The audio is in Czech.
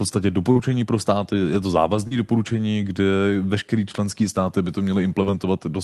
podstatě doporučení pro státy, je to závazní doporučení, kde veškerý členský státy by to měly implementovat do